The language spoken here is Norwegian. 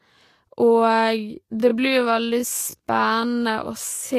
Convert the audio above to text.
Og det blir jo veldig spennende å se